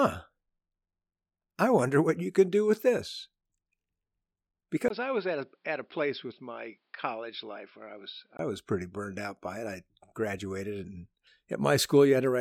huh i wonder what you could do with this because I was at a, at a place with my college life where I was I was pretty burned out by it. I graduated, and at my school you had to write